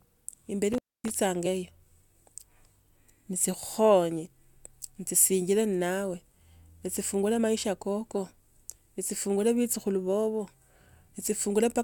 imbeli ochichanga hiyo nechikukhonye nechisinjile ninawe, etsi chifungule maisha koko, etsifungule bechukhulu bobo, echifungule paka